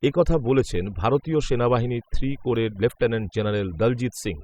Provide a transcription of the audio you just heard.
এ কথা বলেছেন, ভারতীয় সেনাবাহিনীর থ্রি কোরের লেফটেন্যান্ট জেনারেল দলজিত্ সিংহ